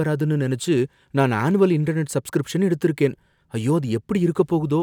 வராதுன்னு நினைச்சு நான் ஆனுவல் இன்டெர்நெட் சப்ஸ்கிரிப்ஷன் எடுத்திருக்கேன், ஐயோ அது எப்படி இருக்கப் போகுதோ!